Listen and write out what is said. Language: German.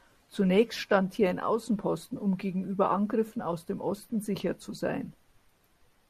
Zunächst stand hier ein Außenposten, um gegenüber Angriffen aus dem Osten sicher zu sein.